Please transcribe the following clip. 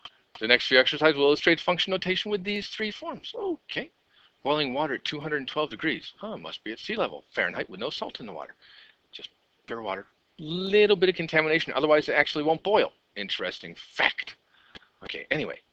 The next few exercises will illustrate function notation with these three forms. Okay. Boiling water at 212 degrees. Huh, must be at sea level, Fahrenheit, with no salt in the water. Just pure water. Little bit of contamination, otherwise it actually won't boil. Interesting fact. Okay, anyway.